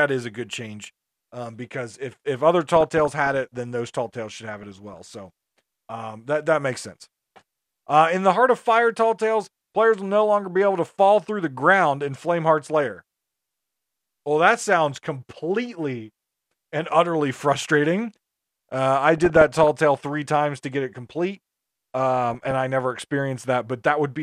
is a good change um, because if if other Tall Tales had it, then those Tall Tales should have it as well. So um, that that makes sense. Uh, in the Heart of Fire Tall Tales, Players will no longer be able to fall through the ground in Flameheart's lair. Well, that sounds completely and utterly frustrating. Uh, I did that tall tale three times to get it complete, um, and I never experienced that. But that would be